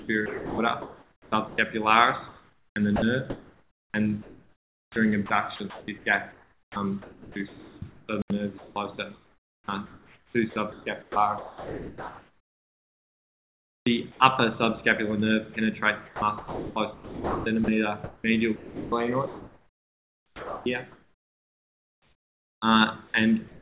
inferior border of subscapularis and the nerve, and during abduction, this gap um, reduces. So the nerve is closer uh, to subscapularis during abduction. The upper subscapular nerve penetrates the muscle as close as one centimeter medial to the glenoid, so up here. Uh, and